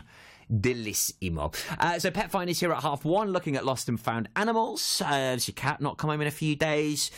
delissimo. Uh, so Pet Find is here at half one, looking at lost and found animals. Uh, does your cat not come home in a few days?